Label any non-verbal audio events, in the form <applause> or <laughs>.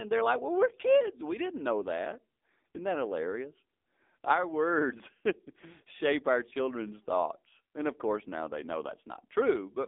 And they're like, well, we're kids. We didn't know that. Isn't that hilarious? Our words <laughs> shape our children's thoughts. And of course, now they know that's not true, but